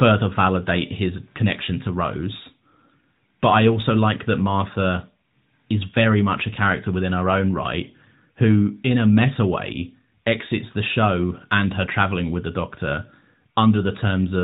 further validate his connection to Rose. But I also like that Martha is very much a character within her own right who, in a meta way, exits the show and her traveling with the Doctor under the terms